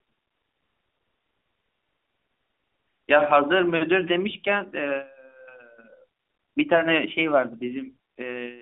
Ya hazır müdür demişken eee, bir tane şey vardı bizim eee,